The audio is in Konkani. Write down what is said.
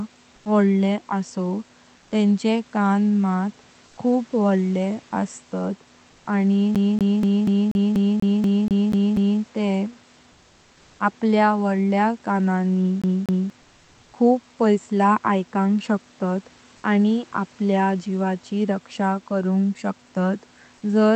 वडले तेंचे कान मात खूप वडले अस्तात आणि ते आपल्या वडल्या कानानी खूप पैसला ऐकंच शक्तात आणि आपलो जीव राखपाक शक्तात जर